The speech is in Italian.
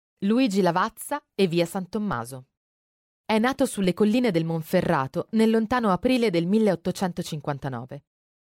Luigi Lavazza e via San Tommaso. È nato sulle colline del Monferrato nel lontano aprile del 1859.